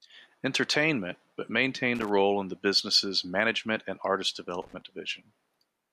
Entertainment, but maintained a role in the business's "management and artist development" division.